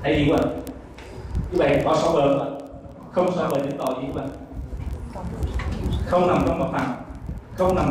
thấy gì các bạn như vậy có sáu bờ các bạn không sáu bờ chứng tỏ gì các bạn không nằm trong một phần không nằm